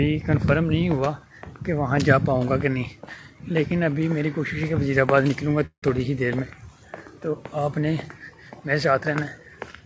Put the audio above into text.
confirm نہیں ہوا کہ وہاں جا پاؤں گا کہ نہیں لیکن ابھی میری کوشش ہے کہ وزیر آباد نکلوں گا تھوڑی ہی دیر میں تو آپ نے میرے ساتھ رہنا